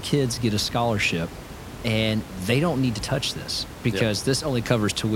kids get a scholarship and they don't need to touch this because yep. this only covers